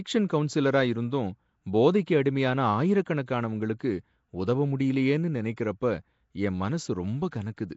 Addiction கவுன்சிலரா இருந்தும், போதைக்கு அடிமையான ஆயிரக்கணக்கானவங்களுக்கு உதவ முடியலையேன்னு நனைக்கிறப்ப என் மனசு ரொம்ப கனக்குது.